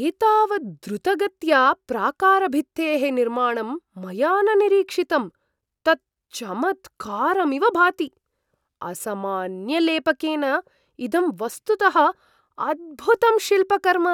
एतावत् द्रुतगत्या प्राकारभित्तेः निर्माणं मया न निरीक्षितम्, तत् चमत्कारमिव भाति! असामान्यलेपकेन इदं वस्तुतः अद्भुतं शिल्पकर्म